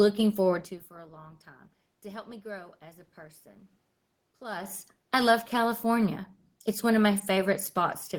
looking forward to for a long time to help me grow as a person. Plus, I love California. It's one of my favorite spots to